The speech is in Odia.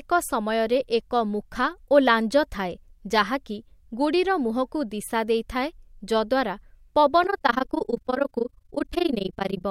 ସମୟରେ ଏକ ମୁଖା ଓ ଲାଞ୍ଜ ଥାଏ, ଯାହା କି ଗୁଡ଼ିର ମୁହଁକୁ ଦିଶା ଦେଇଥାଏ, ଯଦ୍ୱାରା ପବନ ତାହାକୁ ଉପରକୁ ଉଠେଇନେଇ ପାରିବ